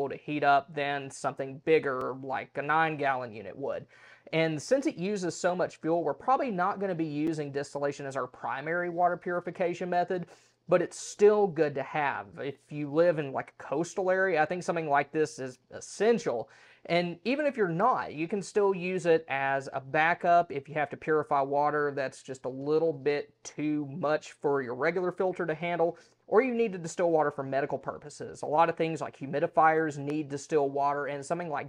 to heat up than something bigger like a nine-gallon unit would. And since it uses so much fuel, we're probably not going to be using distillation as our primary water purification method but it's still good to have. If you live in like a coastal area, I think something like this is essential. And even if you're not, you can still use it as a backup if you have to purify water that's just a little bit too much for your regular filter to handle, or you need to distill water for medical purposes. A lot of things like humidifiers need distilled water, and something like